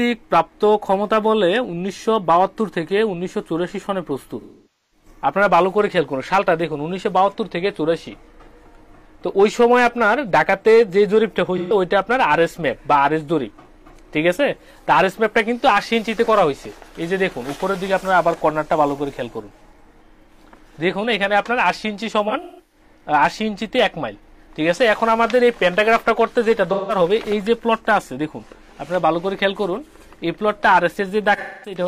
প্রাপ্ত ক্ষমতা বলে উনিশশো থেকে উনিশশো সনে প্রস্তুত আপনারা ভালো করে খেয়াল করুন সালটা দেখুন উনিশশো থেকে চুরাশি তো ওই সময় আপনার ডাকাতে যে জরিপটা হয়েছে ওইটা আপনার আর এস ম্যাপ বা আর এস জরিপ ঠিক আছে তা এস ম্যাপটা কিন্তু আশি ইঞ্চিতে করা হয়েছে এই যে দেখুন উপরের দিকে আপনার আবার কর্নারটা ভালো করে খেয়াল করুন দেখুন এখানে আপনার আশি ইঞ্চি সমান আশি ইঞ্চিতে এক মাইল ঠিক আছে এখন আমাদের এই প্যান্টাগ্রাফটা করতে যেটা হবে এই যে প্লটটা আছে দেখুন আপনারা ভালো করে খেয়াল করুন এই প্লটটা আর এসের যে দাগটা এটা